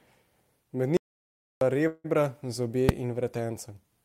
Med bila rebra, zobje in vretenca.